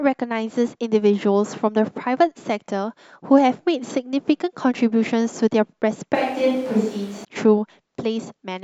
recognises individuals from the private sector who have made significant contributions to their respective precincts through place